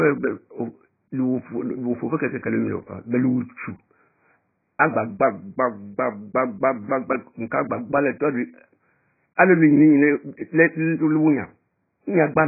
le ufur efie kelkie-kettle- okelo, but le-uchu, ah agba aghal-gbal-gbal, goal nkap agbagbal aretor alveluch nyiny leh wunyam, enye agbalo